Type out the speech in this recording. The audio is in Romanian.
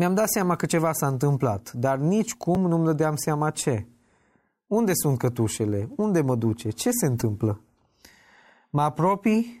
Mi-am dat seama că ceva s-a întâmplat, dar nici cum nu-mi dădeam seama ce. Unde sunt cătușele? Unde mă duce? Ce se întâmplă? Mă apropii